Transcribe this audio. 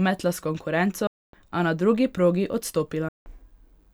pometla s konkurenco, a na drugi progi odstopila.